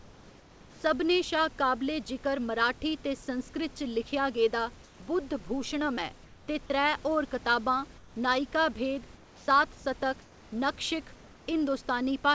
सभनें शा काबले जिकर मराठी ते संस्कृत च लिखेआ गेदा बुद्धभूशणम् ऐ ते त्रै होर कताबां, नायिकाभेद, सातसतक, नखशिख हिंदुस्तानी